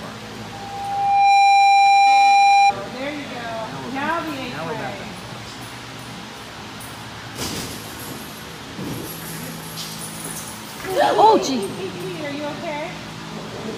the park. There you go. There you go. Now, now the eighth Oh, gee. Are you okay?